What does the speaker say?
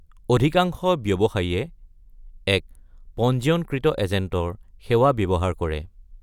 অধিকাংশ ব্যৱসায়ীয়ে এক পঞ্জীয়নকৃত এজেন্টৰ সেৱা ব্যৱহাৰ কৰে।